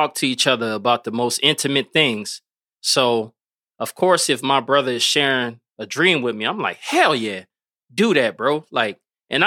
to each other about the most intimate things. So of course, if my brother is sharing a dream with me, I'm like, hell yeah, do that, bro. Like, and